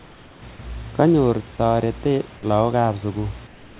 Kanyor tarete lagokab sugul